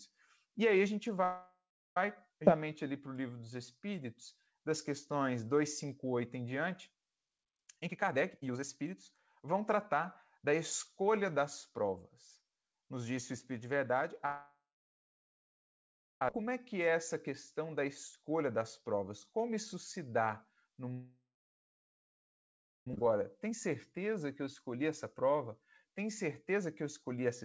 E aí a gente vai justamente ali para o livro dos Espíritos, das questões 258 em diante, em que Kardec e os Espíritos vão tratar da escolha das provas. Nos disse o Espírito de Verdade, a como é que é essa questão da escolha das provas? Como isso se dá no mundo agora. Tem certeza que eu escolhi essa prova? Tem certeza que eu escolhi essa